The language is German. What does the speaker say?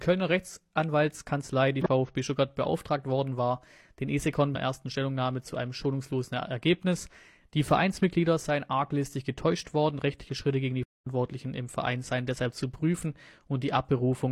Kölner Rechtsanwaltskanzlei, die VfB Stuttgart beauftragt worden war, den ESECON-Bericht ersten Stellungnahme zu einem schonungslosen Ergebnis. Die Vereinsmitglieder seien arglistig getäuscht worden, rechtliche Schritte gegen die Verantwortlichen im Verein seien deshalb zu prüfen und die Abberufung